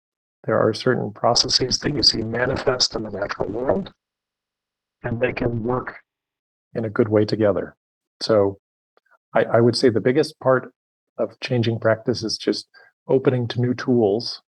there are certain processes that you see manifest in the natural world, and they can work in a good way together. So I, I would say the biggest part of changing practice is just opening to new tools